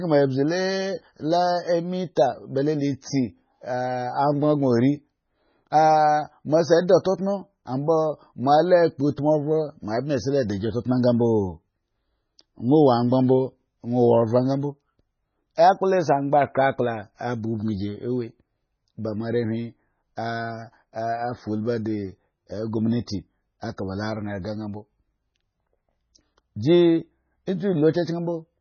chen mo la bzi lo la amita ba lola tsi angban gon ori me se di totao mombi se lo de ji totuo anga mbo won wo angban mbo won we are anga mbo akpla si angbakre akpla ka ji choh ji awe a fa uibi di gwomniti ekabake oran ghre nga mbo ji edzu lo cha chen shambo.